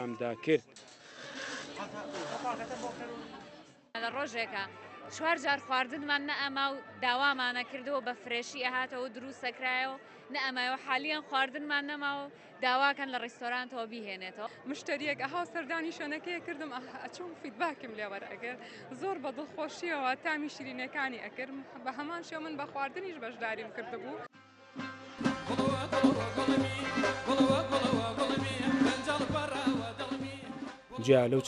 تامدا کرد. لە ڕۆژێکە چوار جار خواردنمان نە ئەما و داوامانە کردەوە بە فرێشی ئەهاتەوە دروست سەکرایەوە نە ئەمایەوە حالیان خواردنمان نەما و داواکەن لە ڕیستۆرانتەوە بیهێنێتەوە مشتریەک ئەها سەردانی شوێنەکەی کردم ئەچوم فیدباکم لێوەەر ئەگەر زۆر بە دڵخۆشیەوە تامی شیرینەکانی ئەکرم بە هەمان شێ من بە خواردنیش بەشداریم کردبوو جیا لەو